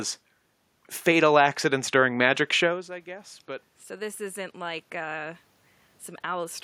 was fatal accidents during magic shows, I guess. But so this isn't like uh, some Aleister